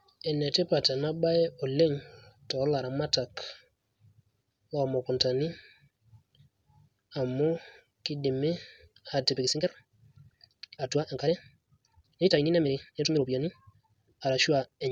enetipat ena baye oleng toolaramatak loomukuntani amu kidimi aatipik isinkirr atua enkare neitayuni nemiri netumi iropiyiani arashu a enyae